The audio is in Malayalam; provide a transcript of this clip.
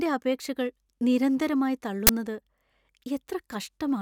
അപേക്ഷകൾ നിരന്തരമായി തള്ളുന്നത് എത്ര കഷ്ടമാണ്!